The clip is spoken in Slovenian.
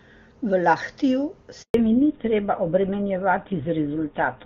V Lahtiju se mi ni treba obremenjevati z rezultatom.